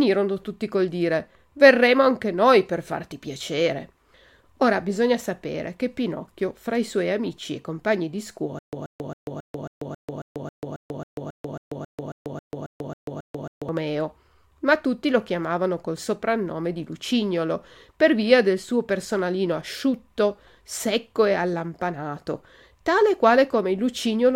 finirono tutti col dire Verremo anche noi per farti piacere. Ora bisogna sapere che Pinocchio, fra i suoi amici e compagni di scuola, Romeo. Ma tutti lo chiamavano col soprannome di Lucignolo, per via del suo personalino asciutto, secco e allampanato, tale quale come il lucignolo